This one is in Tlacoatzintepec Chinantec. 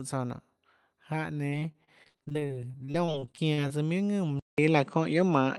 tsouã nonê jáhã nénâ lùã liónã çianå tsøã minhà liónã ðúnã manã chíâ laã çounã guiohà manhå guiaâ